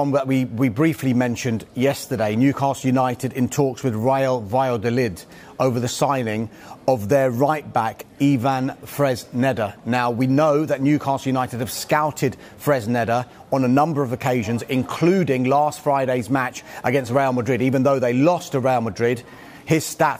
one that we, we briefly mentioned yesterday. Newcastle United in talks with Real Valladolid over the signing of their right back, Ivan Fresneda. Now, we know that Newcastle United have scouted Fresneda on a number of occasions, including last Friday's match against Real Madrid. Even though they lost to Real Madrid, his stats